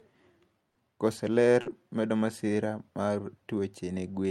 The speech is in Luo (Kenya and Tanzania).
Koso lerr medo masira mag tuoche ne gwen